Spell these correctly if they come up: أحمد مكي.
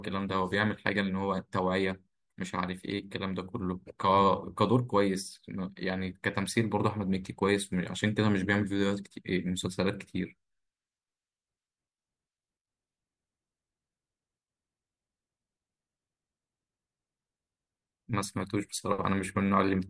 والكلام ده هو بيعمل حاجة إن هو توعية مش عارف إيه الكلام ده كله ك... كدور كويس يعني كتمثيل برضه أحمد مكي كويس عشان كده مش بيعمل فيديوهات كتير مسلسلات كتير ما سمعتوش بصراحة أنا مش من النوع اللي